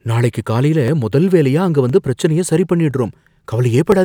நாளைக்குக் காலைல முதல் வேலையா அங்க வந்து பிரச்சனைய சரிபண்ணிடுறோம், கவலையே